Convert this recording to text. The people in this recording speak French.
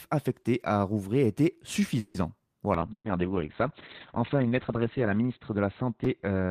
affectés à Rouvray étaient suffisants. Voilà, démerdez-vous avec ça. Enfin, une lettre adressée à la ministre de la Santé,